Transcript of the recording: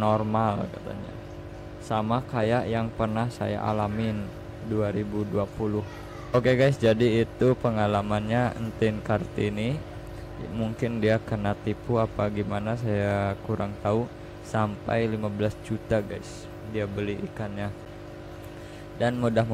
normal katanya sama kayak yang pernah saya alamin 2020 Oke okay guys jadi itu pengalamannya Entin Kartini mungkin dia kena tipu apa gimana saya kurang tahu sampai 15 juta guys dia beli ikannya dan